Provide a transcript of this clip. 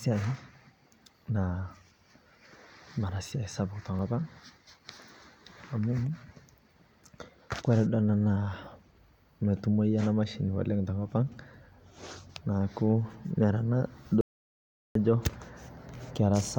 siai naa maraa siai sapuk to nkopang' amu kore doo ana naa meitumoi ana mashini to nkopang' .Naaku kore ana doo naijoo kera